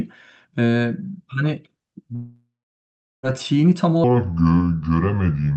E, hani pratiğini tam olarak gö- göremediğimizi